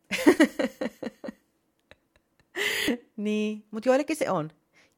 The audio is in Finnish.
niin, mutta joillekin se on.